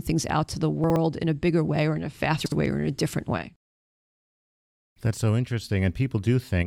things out to the world in a bigger way, or in a faster way, or in a different way. That's so interesting. And people do think